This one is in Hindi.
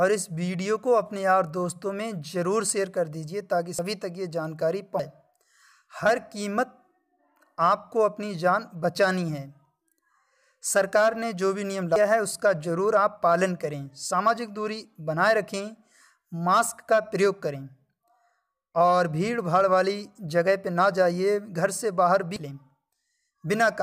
और इस वीडियो को अपने यार दोस्तों में ज़रूर शेयर कर दीजिए ताकि सभी तक ये जानकारी जाए हर कीमत आपको अपनी जान बचानी है सरकार ने जो भी नियम लागू किया है उसका ज़रूर आप पालन करें सामाजिक दूरी बनाए रखें मास्क का प्रयोग करें और भीड़ भाड़ वाली जगह पे ना जाइए घर से बाहर भी निकलें बिना